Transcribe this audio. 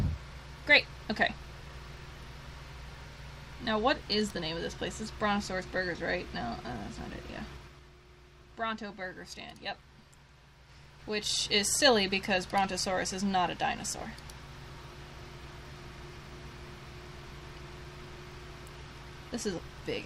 Great, okay. Now what is the name of this place? It's Brontosaurus Burgers, right? No, uh, that's not it, yeah. Bronto Burger Stand, yep. Which is silly because Brontosaurus is not a dinosaur. This is a big